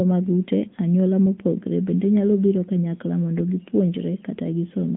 mag ute (anyuola) mopogore bende nyalo biro kanyakla mondo gipuonjre kata gisom